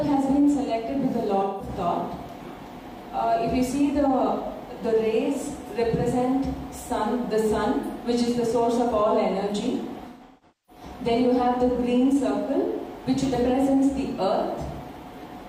has been selected with a lot thought. Uh, if you see the, the rays represent sun, the sun, which is the source of all energy. Then you have the green circle, which represents the earth.